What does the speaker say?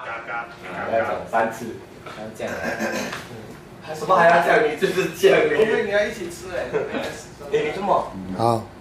还要讲三次，还要讲，什么还要讲？你就是讲，因为你要一起吃哎，你这么好。o